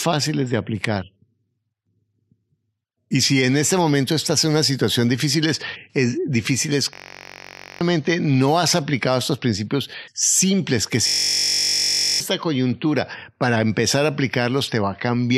fáciles de aplicar, y si en este momento estás en una situación difícil, es, difícil es probablemente no has aplicado estos principios simples, que si esta coyuntura para empezar a aplicarlos, te va a cambiar